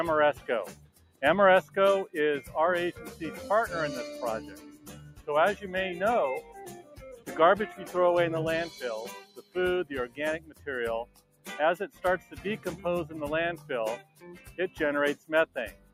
Ameresco. Ameresco is our agency's partner in this project. So as you may know, the garbage we throw away in the landfill, the food, the organic material, as it starts to decompose in the landfill, it generates methane.